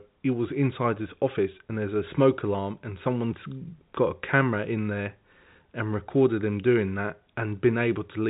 it was inside his office, and there's a smoke alarm, and someone's got a camera in there and recorded him doing that, and been able to